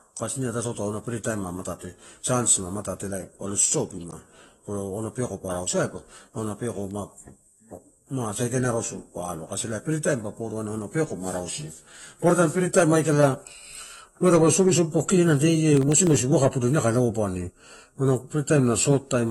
kasi ine ataisauto auna freetime ma matate sans matate ilai palo sosobima. Polo auna peko pa arausia. Auna peko ma sai kain arausu pa alo kasi paparataim freetime aikala ma taupe sosobi ma paua kee. Ena day eh inau uwaka podoi ina kai lauabani aguna freetime na short time